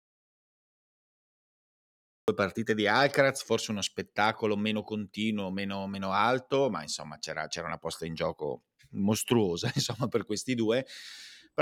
partite di Alcaraz, forse uno spettacolo meno continuo, meno, meno alto, ma insomma c'era, c'era una posta in gioco mostruosa insomma per questi due però